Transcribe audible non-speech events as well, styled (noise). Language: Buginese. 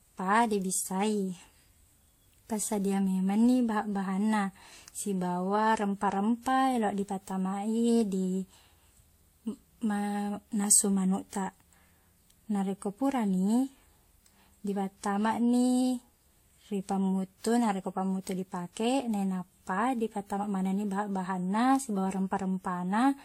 dibissai passadia memangni bahaq-bahanna sibawa rempa-rempa eloq dipattamai di (hesitation) ma- nasu manuqta narekko purani dipattamani ri pamuttu narekko pamuttu dipake nainappa dipattama manengni bahang-bahangna sibawa rempa-rempana